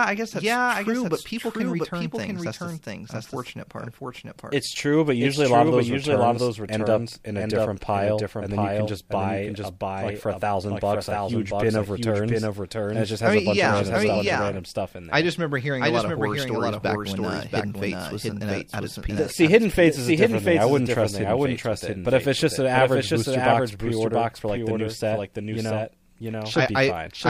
yeah, I guess that's true, but people can return things. That's the unfortunate part. It's true, but usually a lot of those returns end up in a different pile, and then you can just buy a like for a thousand bucks a huge bin of returns, and it just has I mean, a bunch yeah. of random stuff in there. I just remember hearing a lot of horror stories back when uh, Hidden Fates was in, at, its peak. See, Hidden Fates is a different thing. I wouldn't trust Hidden Fates with it. But if it's just an average booster box pre-order for like the new set, you know, should